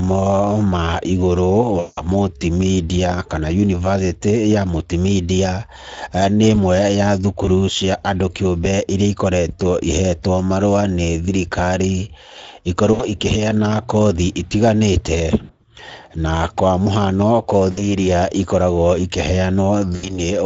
ma igũrũ mũltimedia kana yunivathĩtĩ ya mũltimedia, nĩ imwe cia thukuru cia andũ kĩũmbe iria ikoretwo ihetwo marũa nĩ thirikari, ikorwo ikĩheana kothi itiganĩte, na kwa mũhano kothi iria ikoragwo ikĩheanwo thĩinĩ